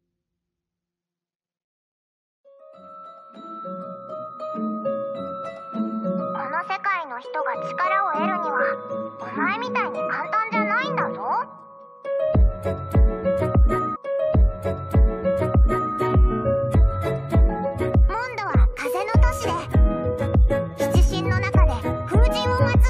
の人が力を得るにはお前みたいに簡単